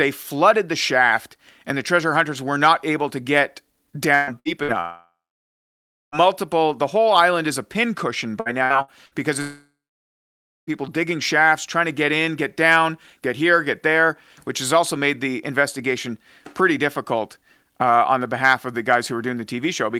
they flooded the shaft, and the treasure hunters were not able to get down deep enough. multiple, the whole island is a pincushion by now because it's people digging shafts, trying to get in, get down, get here, get there, which has also made the investigation pretty difficult uh, on the behalf of the guys who are doing the TV show